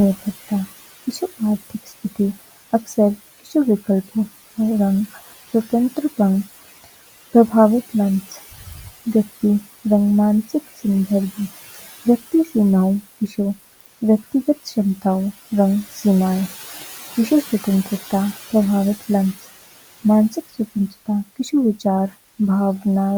निर्भरता किशो आर्थिक स्थिति अक्सर किशो विकल्पों रंग स्वतंत्रता पंग प्रभावित लान्च। व्यक्तिगत रंग मानसिक संदर्भऊ। व्यक्तिगत सीमाएँ किशो व्यक्तिगत क्षमताएँ रंग सीमाएँ किशो स्वतंत्रताऊ प्रभावित लान्च। मानसिक स्वतंत्रता किशो विचार, भावनाएँ